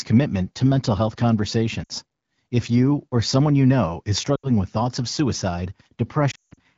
commitment to mental health conversations. If you or someone you know is struggling with thoughts of suicide, depression,